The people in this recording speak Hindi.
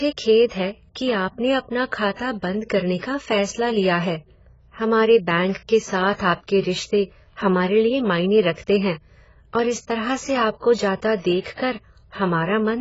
खेद है कि आपने अपना खाता बंद करने का फैसला लिया है। हमारे बैंक के साथ आपके रिश्ते हमारे लिए मायने रखते हैं और इस तरह से आपको जाता देखकर हमारा मन